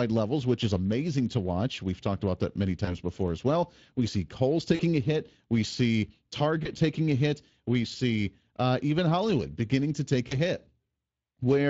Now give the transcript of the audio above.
levels, which is amazing to watch. We've talked about that many times before as well. We see Kohl's taking a hit, we see Target taking a hit, we see uh, even Hollywood beginning to take hit, where